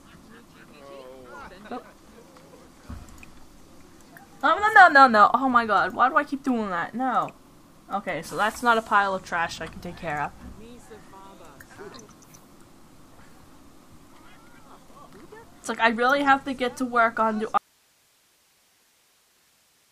Oh. No, oh, no, no, no, no. Oh my god, why do I keep doing that? No. Okay, so that's not a pile of trash I can take care of. It's like, I really have to get to work on, So...